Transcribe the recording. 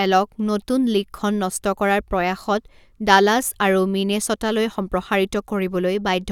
এলক নতুন লীগখন নষ্ট কৰাৰ প্ৰয়াসত ডালাছ আৰু মিনেছ'টালৈ সম্প্ৰসাৰিত কৰিবলৈ বাধ্য